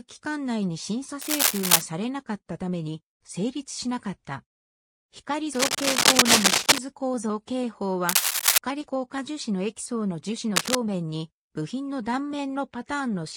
期間内に審査請求がされなかったために成立しなかった。光造形法の無色図構造形法は、光硬化樹脂の液層の樹脂の表面に、部品の断面のパターンの紫